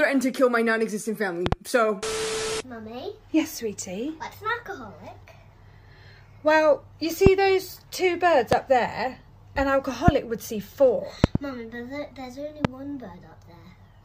threatened to kill my non-existent family, so- Mummy? Yes, sweetie? What's an alcoholic? Well, you see those two birds up there? An alcoholic would see four. Mummy, but there's only one bird up there.